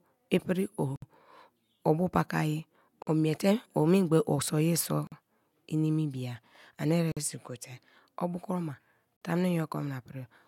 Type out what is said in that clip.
pri obu pakai omiete memgbe osoye so i nimi biya keomna pri